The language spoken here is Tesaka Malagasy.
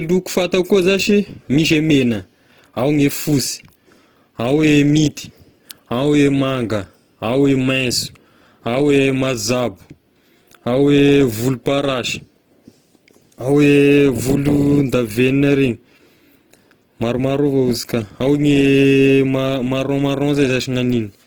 loko fantako koa zashy misy e megna, ao gne fosy, ao e minty, ao e manga, ao e mainso, ao e mazabo, ao e volom-parasy, ao e volon-davenona regny, maromaro avao izy ka, ao ny ma- marron marron zay zashy ny an'igny,